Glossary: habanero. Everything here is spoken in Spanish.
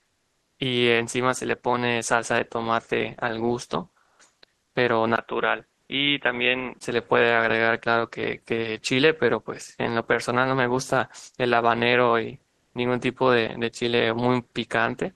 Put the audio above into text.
y encima se le pone salsa de tomate al gusto pero natural. Y también se le puede agregar, claro, que, que chile, pero pues en lo personal no me gusta el habanero y ningún tipo de, de chile muy picante.